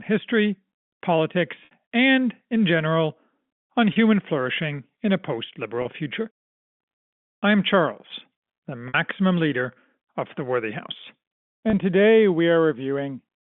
history, politics, and, in general, on human flourishing in a post liberal future. I am Charles, the maximum leader of The Worthy House, and today we are reviewing